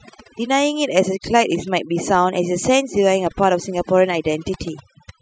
denying IT as cliche IT might sound is in A sense denying A part of Singaporean identity